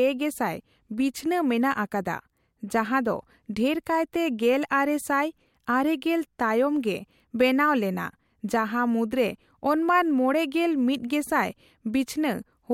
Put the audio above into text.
ᱜᱮᱥᱟᱭ ᱵᱤᱪᱷᱱᱟᱹ ᱢᱮᱱᱟᱜ ᱟᱠᱟᱫᱟ, ᱡᱟᱸᱦᱟ ᱫᱚ ᱰᱷᱮᱨ ᱠᱟᱭᱛᱮ ᱜᱮᱞ ᱟᱨᱮ ᱥᱟᱭ ᱟᱨᱮ ᱜᱮᱞ ᱛᱟᱭᱚᱢᱜᱮ ᱵᱮᱱᱟᱣ ᱞᱮᱱᱟ, ᱡᱟᱸᱦᱟ ᱢᱩᱫᱨᱮ ᱚᱱᱢᱟᱱ ᱢᱚᱲᱮᱜᱮᱞ ᱢᱤᱛ ᱜᱮᱥᱟᱭ ᱵᱤᱪᱷᱱᱟᱹ